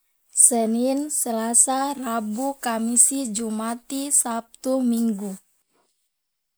Senin selasa rabu kamisi jumati sabtu minggu.